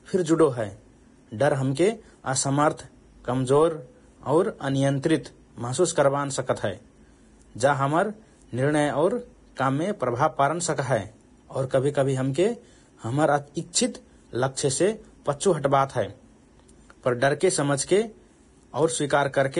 फिर जुडो हए । डर हमके असमर्थ, कमजोर और अनियन्त्रित महसुस करबान सकत हए । जा हमर निर्णय और काममे प्रभाव पारन सक्हए और कभिकभि हमके हमर इच्छित लक्ष्यसे पच्छु हट्बात हए । पर डरके समझके और स्वीकार करके,